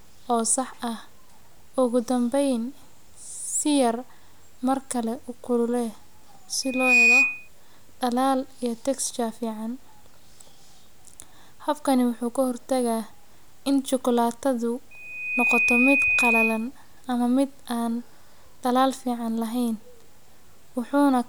dexdeeda, ogu danbeyn si yar ukulele, habkan wuxuu ku hor tagaa inaay chukulatada noqoto mid qaleel eheen, wuxuuna